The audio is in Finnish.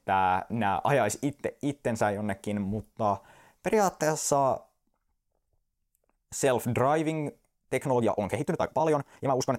että nämä ajais itse itsensä jonnekin, mutta periaatteessa self-driving teknologia on kehittynyt aika paljon, ja mä uskon,